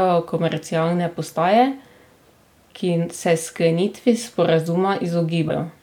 komercialne postaje, ki se sklenitvi sporazuma izogibajo.